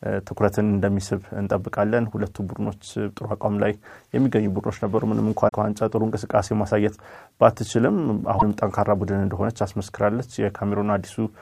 ትኩረትን እንደሚስብ እንጠብቃለን። ሁለቱ ቡድኖች ጥሩ አቋም ላይ የሚገኙ ቡድኖች ነበሩ። ምንም እንኳን ዋንጫ ጥሩ እንቅስቃሴ ማሳየት ባትችልም አሁንም ጠንካራ ቡድን እንደሆነች አስመስክራለች። የካሜሮን አዲሱ